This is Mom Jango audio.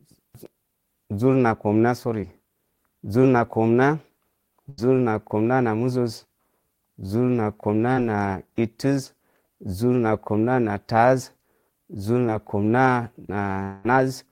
zur na komna zur na komna nā muzuz zur nar komna nā ihez zur nā komna nā təz zur nā komna na naz